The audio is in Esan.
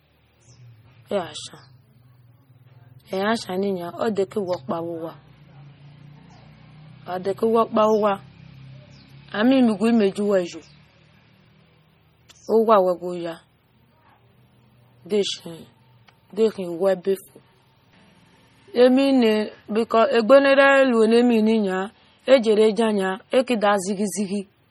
eashe eashaanih odakuwopauwa odakuwopauwa amiwemegiweu uwia wewoya daahewaebefio because abeniro wenigenini agarevejieni akegazeizei